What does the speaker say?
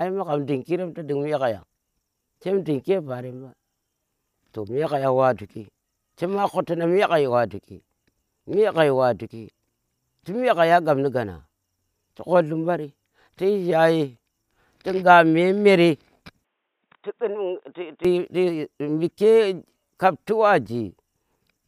ai magham ding ki rem ti ding me ghayan chem dinki ye varem mba to me ghaiyan wa duki chema khuti nda me ghai wa duki me ghai wa duki me ghai wa duki ti me ghai aa gap ni gana ghwat dumbari tiyi jhaye tu ngha me mere tu khun tu tu mbu ke kapti wa ji.